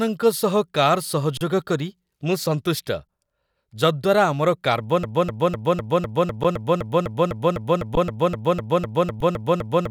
ସହ କାର୍ ସହଯୋଗ କରି ମୁଁ ସନ୍ତୁଷ୍ଟ, ଯଦ୍ୱାରା ଆମର କାର୍ବନ